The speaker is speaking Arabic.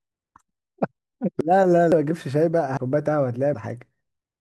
لا لا ما تجيبش شاي بقى كوبايه قهوه هتلاقيها ولا حاجه